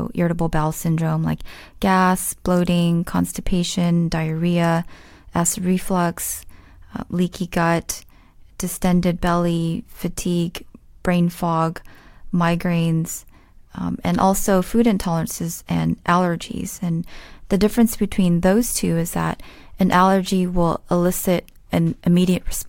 irritable bowel syndrome, like gas, bloating, constipation, diarrhea, acid reflux, uh, leaky gut, distended belly, fatigue, brain fog, migraines, um, and also food intolerances and allergies. And the difference between those two is that an allergy will elicit an immediate